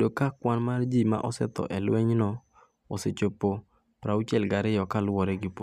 ka kwan mar ji ma osetho e lwenyno osechopo 62 kaluwore gi